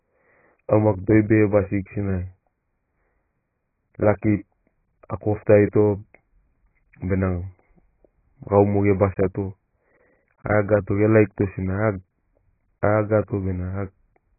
au maki dori bege basigu sena laki akofutarito bena gau mogo ge basiato aragato ge laiguto senagi aragato bena